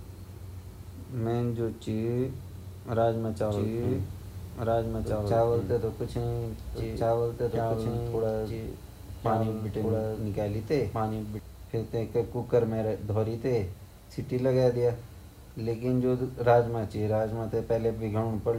मिन ता ice cream खायी आ ता उ करेला बन ता पेली हम वेते धवदा छिन अर धवई क हम वेते छिलन ची अर छिली ते वेगा अंदर हमुन जु मसाला बड़ाई वे मसाला प्याज़